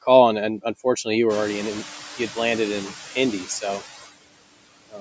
call? And, and unfortunately, you were already in, in you'd landed in Indy, so um,